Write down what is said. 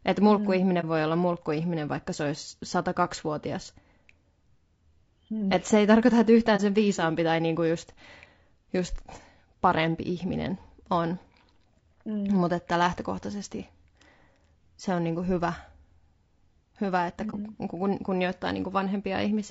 Että mulkkuihminen mm. voi olla mulkkuihminen, vaikka se olisi 102-vuotias. Mm. Et se ei tarkoita, että yhtään sen viisaampi tai niinku just, just parempi ihminen on. Mm. Mutta että lähtökohtaisesti se on niinku hyvä, hyvä, että kun, mm. kun, kunnioittaa niinku vanhempia ihmisiä,